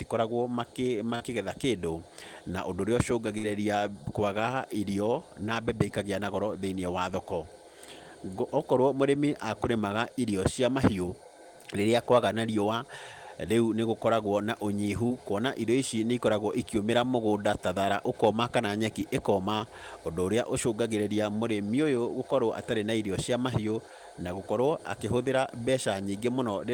matikoragwo makĩgetha kĩndũ, na ũndũ ũrĩa ũcũngagĩrĩria kwaga irio, na mbembe ikagĩa na goro thĩiniĩ wa thoko. Okorwo mũrĩmi akũrĩmaga irio cia mahiũ, rĩrĩa kwaga na riũa, rĩu nĩ gũkoragwo na ũnyihu, kuona irio ici nĩ ikoragwo ikĩũmĩra mũgũnda, ta thaara ũkoma kana nyeki ĩkoma, ũndũ ũrĩa ũcũngagĩrĩria mũrĩmi ũyũ gũkorwo atarĩ na irio cia mahiũ, na gũkorwo akĩhũthĩra mbeca nyingĩ mũno